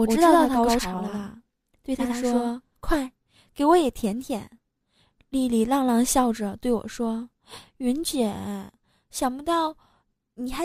我知道她高潮了，对她说：“快，给我也舔舔。”丽丽浪浪笑着对我说：“云姐，想不到你还